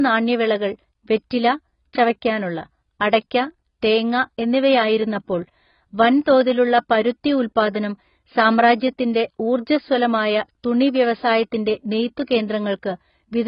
നാണ്യവിളകൾ, വെറ്റില, (ചവയ്ക്കാനുള്ള) അടയ്ക്ക, തേങ്ങ എന്നിവയായിരുന്നപ്പോള്‍ വൻതോതിലുള്ള പരുത്തി ഉത്പാദനം സാമ്രാജ്യത്തിന്‍റെ ഊർജ്ജസ്വലമായ തുണി വ്യവസായത്തിന്‍റെ നെയ്ത്തുകേന്ദ്രങ്ങൾക്ക്